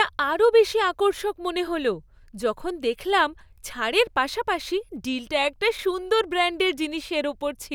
আরও বেশি আকর্ষক মনে হল যখন দেখলাম ছাড়ের পাশাপাশি ডিলটা একটা সুন্দর ব্র্যাণ্ডের জিনিসের ওপর ছিল।